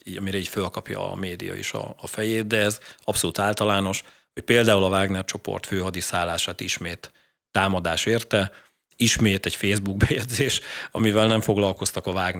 amire így fölkapja a média is a, a fejét, de ez abszolút általános, hogy például a Wagner csoport főhadiszállását ismét támadás érte, ismét egy Facebook bejegyzés, amivel nem foglalkoztak a Wagner